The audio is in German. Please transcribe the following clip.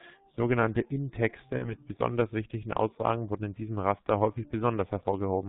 Sogenannte „In-Texte“ mit besonders wichtigen Aussagen wurden in diesem Raster häufig besonders hervorgehoben.